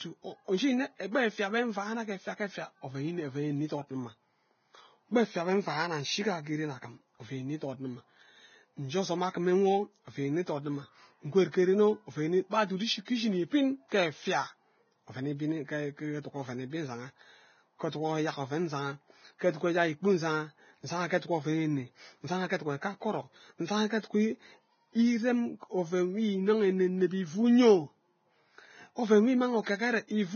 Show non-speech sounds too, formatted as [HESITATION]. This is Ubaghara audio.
[HESITATION] nshin nne gbe efia nghe nvana ghe efia ghe effia oven ineb oven ene idot nima gbe efia we nvana nshiga ghe ren agim ewe enne idot nima nje ozom agim mme enwo oven enne idet nima nkwod nghe ren oven enne gba duduk ishin ibin ke efia oven ibi nne [HESITATION] eduk oven ibi nzaga ke eduk eyak oven nzanga ke eduk eyak ikpo nzanga nzanga ke eduk oven enne nzanga ke eduk kake orok nzanga ghe eduk iran oven nwo iman eneneb ivu nyo oven nwo imang okigbere ivu